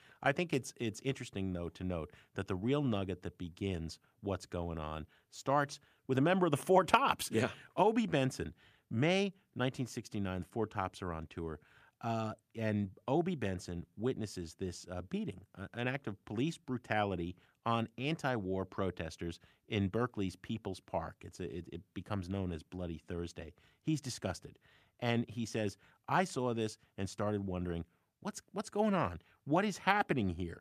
I think it's it's interesting though to note that the real nugget that begins what's going on starts with a member of the Four Tops. Yeah, Obie Benson, May 1969. The Four Tops are on tour. Uh, and Obie Benson witnesses this uh, beating, uh, an act of police brutality on anti-war protesters in Berkeley's People's Park. A, it, it becomes known as Bloody Thursday. He's disgusted, and he says, "I saw this and started wondering What's what's going on? What is happening here?